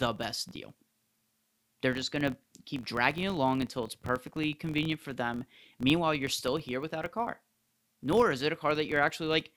best deal. They're just going to keep dragging along until it's perfectly convenient for them. Meanwhile, you're still here without a car. Nor is it a car that you're actually like